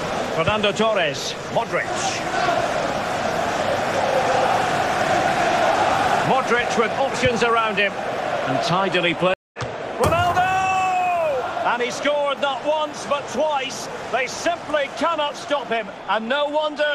Fernando Torres, Modric. Modric with options around him. And tidily played. Ronaldo! And he scored not once, but twice. They simply cannot stop him. And no wonder